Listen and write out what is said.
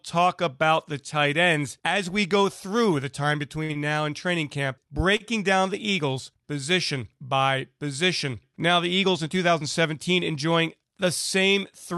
talk about the tight ends as we go through the time between now and training camp, breaking down the Eagles position by position. Now, the Eagles in 2017 enjoying the same